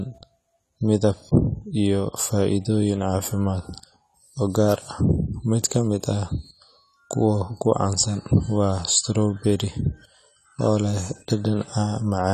midab iyo faa’iidooyin caafimaad oo gaar ah. Mid ka mid ah kuwa ugu caansan waa strawberry oo leh dhadhan macaan,